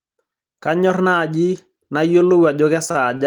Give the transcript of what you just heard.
kanyor naaji nayiolou ajo kesaaja